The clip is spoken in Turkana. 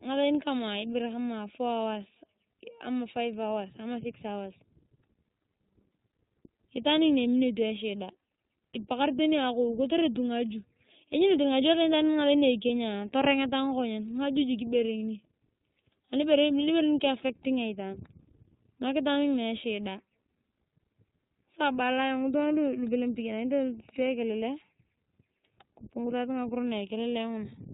ngasain kama four to five hours ama six hours haan ngini eminio tu echida kotere epakari tani ako kotere tu ngaju lanyuni iyong tani ngache sainii ni enienya torengeta ngakonyen ngaju jiik ibere ngini ebuni ibere ngini. Sasa abala ayong ngitunga ipaganakinete luche akelele kupungusasi ngakinina ekolele nguna.